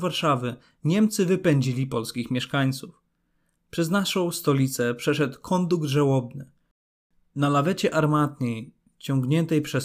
Warszawy Niemcy wypędzili polskich mieszkańców. Przez naszą stolicę przeszedł kondukt żałobny. Na lawecie armatniej, ciągniętej przez